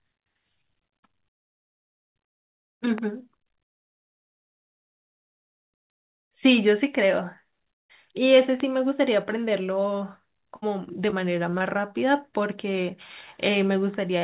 Ujú. Sí, yo sí creo. Y ese sí me gustaría aprenderlo como de manera más rápida porque eh, me gustaría